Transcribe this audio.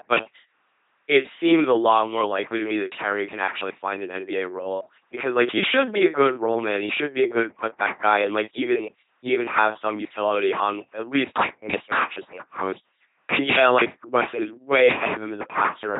But it seems a lot more likely to me that Carey can actually find an NBA role because like he should be a good role man. He should be a good putback guy and like even even have some utility on at least like mismatches in the post and yeah, like Wesson is way ahead of him as a passer